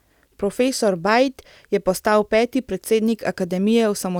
Profesor Bajd je postal peti predsednik akademije v